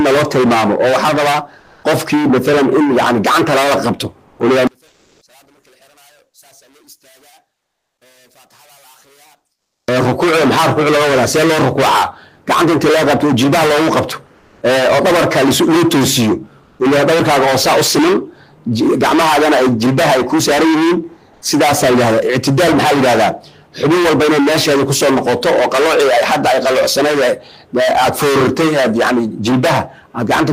naloo tilmaamo oo waxaa rabaa qofkii maalan in yani gacanta lala qabto oo layaa maalan salaadda markii la xiranaayo saasaa loo istaagaa faatixadaa la akriyaa Eh, rukuucda maxaa rukuuc looga wadaa see loo rukuucaa gacanta inta laga qabto oo jilbaha loogu qabto eh, oo dhabarka loo toosiyo ila dhabarkaaga oo saa u siman gacmahaagana ay jilbaha ay kuu saaran yihiin sidaasaa yidhahda ictidaal maxaa yidhahdaa xubin walba inay meesheeda kusoo noqoto oo qalooci ay hadda ay qaloocsanayd eh, aad foorartay aad yani jilbaha aad gacanta